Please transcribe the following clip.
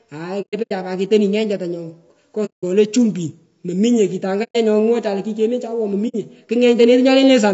aai kepecha pat ketoni gheny riponecha twacho gheny aai kepecha pat ketoni gheny tetanyo ngo tukole chumbin mominye kitanga ye nyomwoghecha lo kitonecha awo mominye kugheny to nete nyole nyalsan